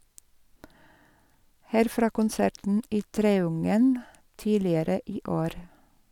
Her fra konserten i Treungen tidligere i år.